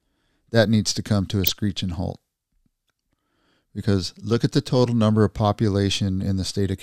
that needs to come to a screeching halt because look at the total number of population in the state of